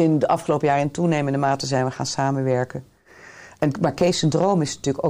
in de afgelopen jaren in toenemende mate zijn we gaan samenwerken en, maar Kees' droom is natuurlijk ook